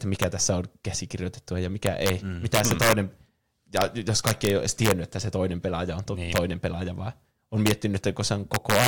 että mikä tässä on käsikirjoitettua ja mikä ei. Mm. Mitä se mm. toinen, ja jos kaikki ei ole edes tiennyt, että se toinen pelaaja on to, niin. toinen pelaaja, vaan on miettinyt, että se on koko